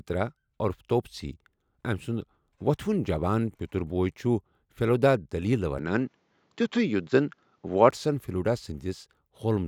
مِترا عرف توپسی ، أمہِ سُنٛد ووتھوٗن جوان پِتُر بوے چھُ فیلودا دٔلیٖہٕ ونان ، تِیوٗتھٖیہ یٗتھ زن واٹسن فیلوُڈا سندِس ہولمزس